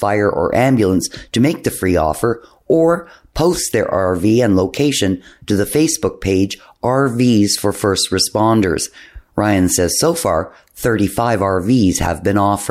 fire, or ambulance to make the free offer or post their RV and location to the Facebook page RVs for First Responders. Ryan says so far, 35 RVs have been offered.